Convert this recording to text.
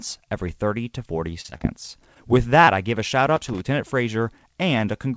every 30 to 40 seconds. With that, I give a shout out to Lieutenant Fraser and a